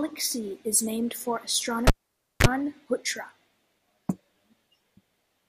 galaxy is named for astronomer John Huchra.